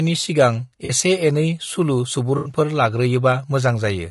सिगां एसे एनै सुलु सुबुरूनफोर लाग्रोयोबा मोजां जायो